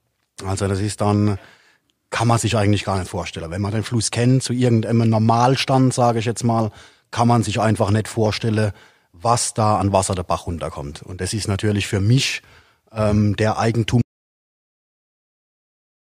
Also das ist dann, kann man sich eigentlich gar nicht vorstellen. Wenn man den Fluss kennt, zu irgendeinem Normalstand, sage ich jetzt mal, kann man sich einfach nicht vorstellen, was da an Wasser der Bach runterkommt. Und das ist natürlich für mich, ähm, der Eigentum